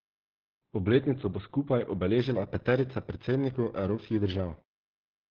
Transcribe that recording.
Obletnico bo skupaj obeležila peterica predsednikov evropskih držav.